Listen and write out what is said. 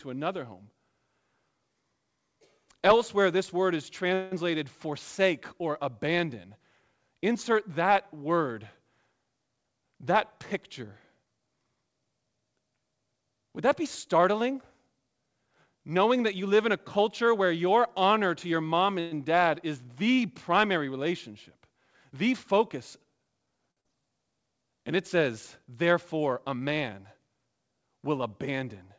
another home. Elsewhere, this word is translated forsake or abandon. Insert that word, that picture. Would that be startling? Knowing that you live in a culture where your honor to your mom and dad is the primary relationship, the focus. And it says, therefore, a man will abandon